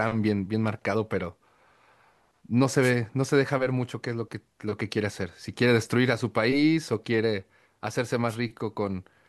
plan bien bien marcado, pero no se ve, no se deja ver mucho qué es lo que lo que quiere hacer. Si quiere destruir a su país o quiere hacerse más rico con